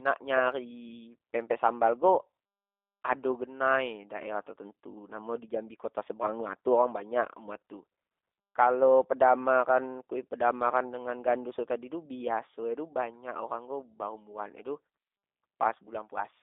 nak nyari pempek sambal ko ado benar daerah tertentu, ado namo jambi kota seberang tu orang banyak tu, kalo pedamaran, kue padamaran tu dan gandus tu biaso nyo tu banyak nyo tu orang buat tu pas bulan puaso